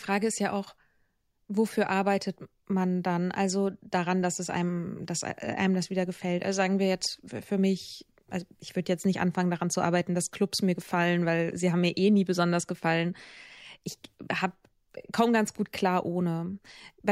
Frage ist ja auch, wofür arbeitet man dann? Also daran, dass es einem, dass einem das wieder gefällt. Also sagen wir jetzt für mich also ich würde jetzt nicht anfangen daran zu arbeiten, dass Clubs mir gefallen, weil sie haben mir eh nie besonders gefallen. Ich habe kaum ganz gut klar ohne. Bei